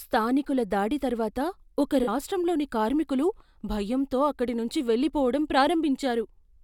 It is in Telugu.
స్థానికుల దాడి తర్వాత ఒక రాష్ట్రంలోని కార్మికులు భయంతో అక్కడినుంచి వెళ్లిపోవడం ప్రారంభించారు.